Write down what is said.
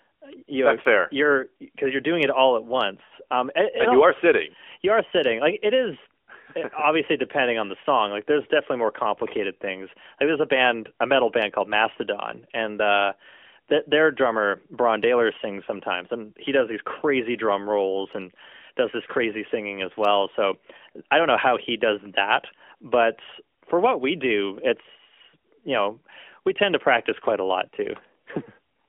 You, That's fair. You're because you're doing it all at once, um, it, it and all, you are sitting. You are sitting. Like it is obviously depending on the song like there's definitely more complicated things like there's a band a metal band called mastodon and uh th- their drummer Brann Dailor sings sometimes, and he does these crazy drum rolls and does this crazy singing as well. So I don't know how he does that, but for what we do, it's you know we tend to practice quite a lot too.